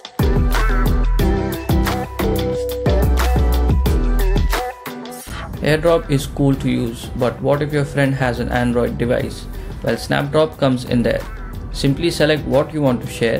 AirDrop is cool to use, but what if your friend has an Android device? Well, Snapdrop comes in there. Simply select what you want to share,